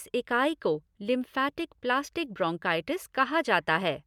इकाई को lymphatic plastic bronchitis कहा जाता है।